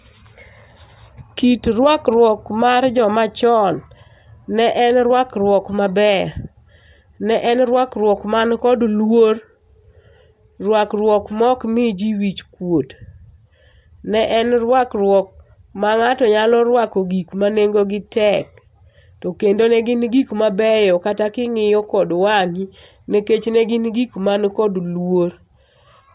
Kit rwakruok mar jomachon ne en rwakruok maber, ne en rwakruok man kod luor, ruakruok ma ok miji wichkuot. Ne en rwakruok ma ng'ato nyalo ruako gik manengo gi tek to kendo ne gin gik mabeyo kata king'iyo kod wang'i nikech ne gin gik man kod luor.